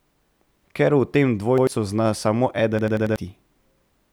Ker v tem dvojcu zna samo eden peti.